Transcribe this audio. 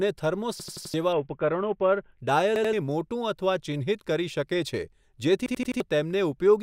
અને થર્મોસ્ટેટ્સ જેવા ઉપકરણો પર ડાયલને મોટું અથવા ચિહ્નિત કરી શકે છે જેથી તેઓ તેમને ઉપયોગી